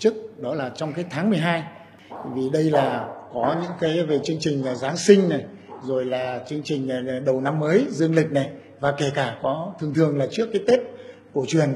chức đó là trong cái tháng 12 vì đây là có những cái về chương trình là Giáng sinh này rồi là chương trình đầu năm mới dương lịch này và kể cả có thường thường là trước cái Tết cổ truyền